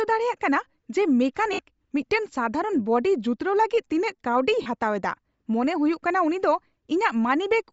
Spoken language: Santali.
ᱫᱟᱲᱮᱭᱟᱜ ᱠᱟᱱᱟ ᱡᱮ ᱢᱮᱠᱟᱱᱤᱠ ᱢᱤᱫᱴᱟᱝ ᱥᱟᱫᱷᱟᱨᱚᱱ ᱵᱚᱰᱤ ᱡᱩᱛᱨᱟᱹᱣ ᱞᱟᱹᱜᱤᱫ ᱛᱤᱱᱟᱹᱜ ᱠᱟᱹᱣᱰᱤᱭ ᱦᱟᱛᱟᱣ ᱮᱫᱟ ! ᱢᱚᱱᱮ ᱦᱩᱭᱩᱜ ᱠᱟᱱᱟ ᱩᱱᱤ ᱫᱚ ᱤᱧᱟᱹᱜ ᱢᱟᱱᱤᱵᱮᱜ